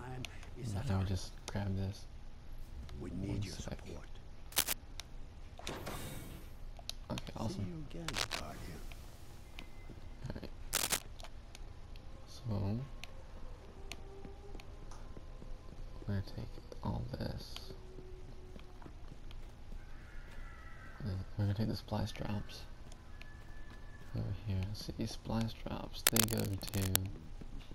is just grab this. We need your sec. support. Okay, awesome. See you again, Guardian. Alright. So we're gonna take all this. we're gonna take the splice drops over here. See, splice drops, they go to